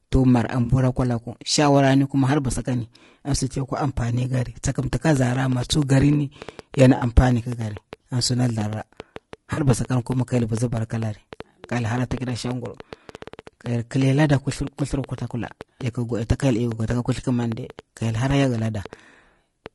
to anah mar an vura akwa laku, shawara ni har basakani an suti yakwa amfani ki kari, taka mti ka zara amma har ba kulini shawara ni yana amfani ki kara, an suna thorra har ba kulini, ka hyel na gafara ka hyel kilimtalar kuthur kuta kula ik gwaditi ka hyel hara ya hilada